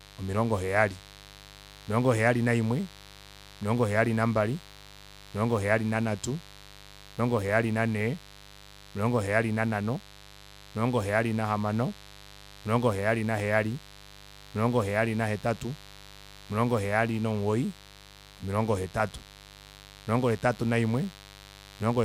omilongo heyali omilongo heyali naimwe omilongo heyali nambali omilongo heyali nanhatu omilongo heyali nanhee omilongo heyali nanhano omilongo heyali nahamano omilongo heyali heyali omilongo heyali nahetatu omilongo heyali nomugoyi omilongo hetatu omilongo hetatu naimwe omilongo